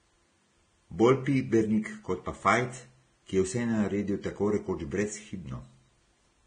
Bolj Pibernik kot pa Fajt, ki je vse naredil takorekoč brezhibno.